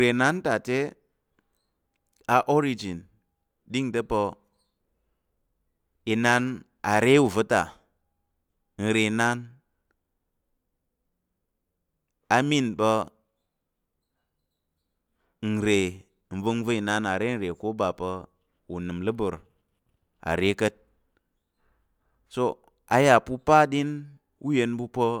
Urenan ta te, a origin din te pa̱ inan a re u va̱ ta nre inan a mean pa̱ nre nvəngva̱ inan. a re nre ko ba pa̱ unəmləbər a re ka̱t, toh a yà pa̱ u pa aɗin uyen pa̱